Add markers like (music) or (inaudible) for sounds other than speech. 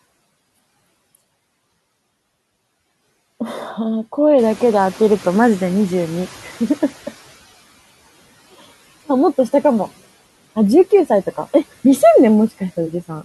(laughs) 声だけで当てると、マジで22。あ、もっと下かも。あ、19歳とか。え、未成年もしかしておじさん。